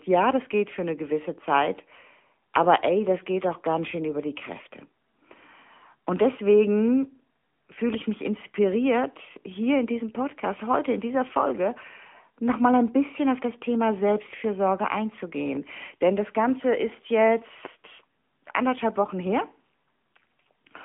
ja, das geht für eine gewisse Zeit, aber ey, das geht auch ganz schön über die Kräfte. Und deswegen fühle ich mich inspiriert, hier in diesem Podcast, heute in dieser Folge, nochmal ein bisschen auf das Thema Selbstfürsorge einzugehen. Denn das Ganze ist jetzt anderthalb Wochen her.